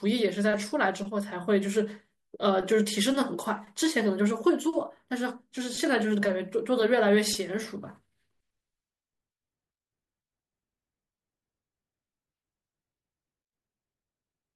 艺也是在出来之后才会就是呃就是提升的很快，之前可能就是会做，但是就是现在就是感觉做做的越来越娴熟吧。